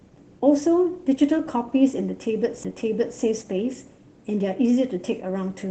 also digital copies in a tablet save space and they are easier to take around